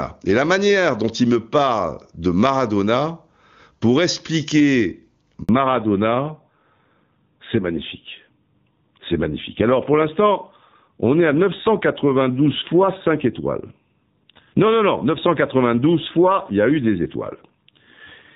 Et la manière dont il me parle de Maradona, pour expliquer Maradona, c'est magnifique. C'est magnifique. Alors pour l'instant, on est à 992 fois 5 étoiles. Non, non, non, 992 fois, il y a eu des étoiles.